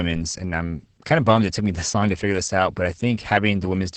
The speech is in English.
women's, and I'm kind of bummed it took me this long to figure this out. But I think having the women's